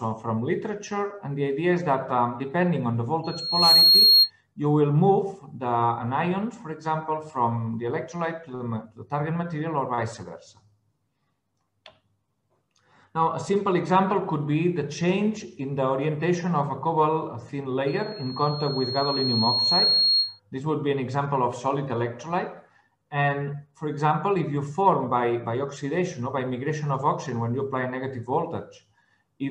from literature. And the idea is that um, depending on the voltage polarity, you will move the, an ion, for example, from the electrolyte to the, to the target material or vice versa. Now, a simple example could be the change in the orientation of a cobalt thin layer in contact with gadolinium oxide. This would be an example of solid electrolyte. And for example, if you form by, by oxidation or by migration of oxygen when you apply negative voltage, if